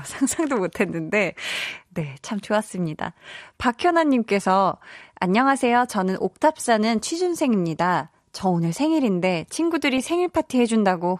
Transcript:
상상도 못 했는데 네, 참 좋았습니다. 박현아 님께서 안녕하세요. 저는 옥탑사는 취준생입니다. 저 오늘 생일인데 친구들이 생일 파티 해준다고